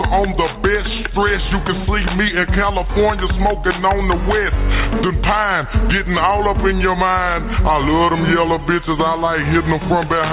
on the best stress. You can see me in California smoking on the west. Then pine, getting all up in your mind. I love them yellow bitches bitches, I like hitting them from